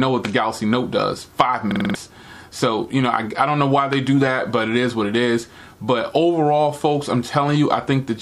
know what the Galaxy Note does, five minutes. So, you know, I, I don't know why they do that, but it is what it is. But overall, folks, I'm telling you, I think the